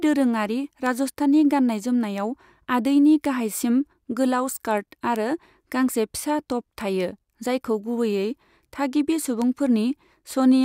दोरोङारि राजस्थानी गाननाय जोमनायाव आदैनि गाहायसिम गोलाव स्कर्ट आरो गांसे फिसा ट'प थायो, जायखौ गुबैयै थागिबि सुबुंफोरनि चनिया